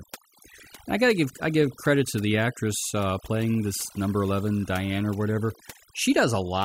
And I gotta give I give credit to the actress uh, playing this Number 11, Diane or whatever. She does a lot